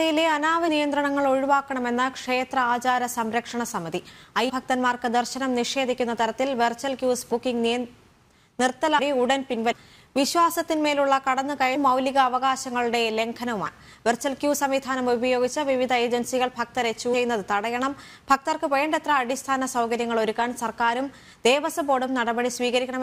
അനാവശ്യ നിയന്ത്രണങ്ങൾ ഒഴിവാക്കണമെന്ന ക്ഷേത്ര ആചാര സംരക്ഷണ സമിതി അയ്യപ്പ ഭക്തന്മാർക്ക് ദർശനം നിഷേധിക്കുന്ന തരത്തിൽ വെർച്വൽ ക്യൂ സ്പോട്ട് ബുക്കിംഗ് നിർത്തലാക്കിയ ഉടൻ പിൻവലിക്കണം വിശ്വാസത്തിന്മേലുള്ള കടന്നുകയറ്റവും മൗലിക അവകാശങ്ങളുടെ ലംഘനവുമാണ് വെർച്വൽ ക്യൂ സംവിധാനം ഉപയോഗിച്ച് വിവിധ ഏജൻസികൾ ഭക്തരെ ചൂഷണം ചെയ്യുന്നത് തടയണം ഭക്തർക്ക് വേണ്ടത്ര അടിസ്ഥാന സൗകര്യങ്ങൾ ഒരുക്കാൻ സർക്കാരും ദേവസ്വം ബോർഡും നടപടി സ്വീകരിക്കണമെന്നും